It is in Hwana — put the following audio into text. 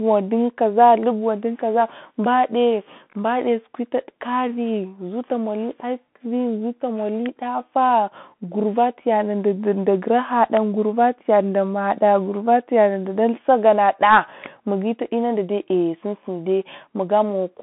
dunkaza lubmow dunkaza mbade sukwitali kari zutalimun ice cream zutamowli daffa kurvat yad nda gurahad, ngurvat yad nda madda, ngurvat yad ndalm saga ngahada magitmundede eli’ sunsunamowa